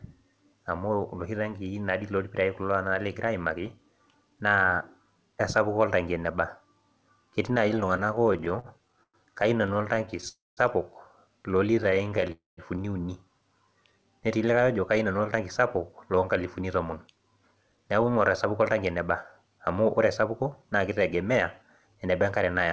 amu loshi tankii naadi kulo lorpirai likingira aimaki naa esapuko oltanki eneba. Ketii naji iltunganak oojo kayieu nanu oltanki sapuk loolitai nkalifuni uni. Netii likae ojo kayieu nanu oltanki sapuk lolitai nkalifuni tomon. Neeku ingoru esapuko eneba amu ore esapuko, naa kitegemea eneba enkare Naya.